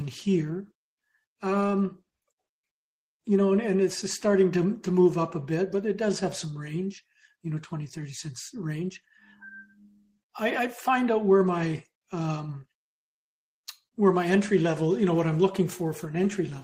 in here, um, you know, and, and, it's starting to, to move up a bit, but it does have some range, you know, 20, 30 cents range. I, I find out where my, um, where my entry level, you know, what I'm looking for for an entry